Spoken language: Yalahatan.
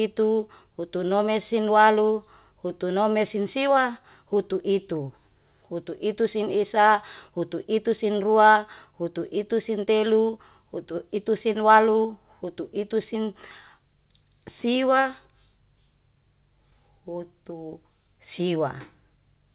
itu, utu nome sin walu, utu nome sin siwa, utuitu. Utuitu sin isa, utuitu sin ruautuitu sin telu, utuitu sin ata, utuitu sin lima, utuitu sin nome, utuitu sin itu, utuitu sin siwa, utusiwa.